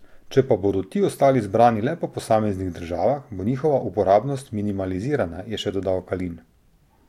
Če pa bodo ti ostali zbrani le po posameznih državah, bo njihova uporabnost minimalizirana, je še dodal Kalin.